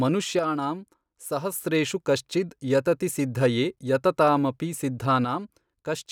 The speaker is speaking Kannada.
ಮನುಷ್ಯಾಣಾಂ ಸಹಸ್ರೇಷು ಕಶ್ಚಿದ್ ಯತತಿ ಸಿದ್ಧಯೇ ಯತತಾಮಪಿ ಸಿದ್ಧಾನಾಂ